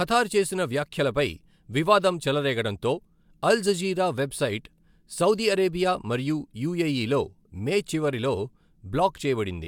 Qatar చేసిన వ్యాఖ్యలపై వివాదం చెలరేగడంతో, Al Jazeera website Saudi Arabia మరియు యుఎఇలో మే చివరిలో బ్లాక్ చేయబడింది.